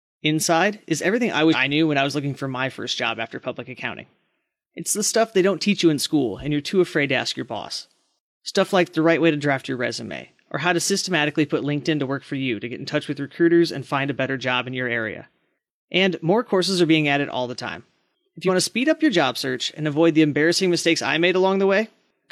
Inside is everything I wish I knew when I was looking for my first job after public accounting. It's the stuff they don't teach you in school and you're too afraid to ask your boss. Stuff like the right way to draft your resume, or how to systematically put LinkedIn to work for you to get in touch with recruiters and find a better job in your area. And more courses are being added all the time. want to speed up your job search and avoid the embarrassing mistakes I made along the way,